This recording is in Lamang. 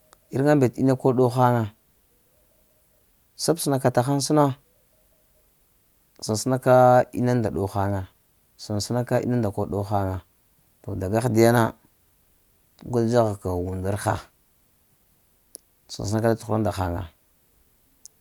Iriŋga mbet ine kol ɗow ghaŋa sabsəna ka tahaŋ səma, səŋ səna ka innunda ɗow ghaya, səŋ səna ka inunda kol dow ghaŋa, to daga ahdiya na, gu dzaha kə unda rha sən səna ka cuhura nda haŋa